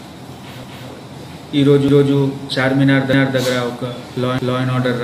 ఈరోజు చార్మినార్ దగ్గర ఒక లా అండ్ ఆర్డర్